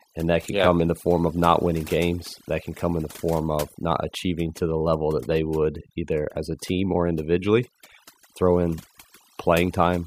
And that can yeah. come in the form of not winning games. That can come in the form of not achieving to the level that they would either as a team or individually. Throw in playing time,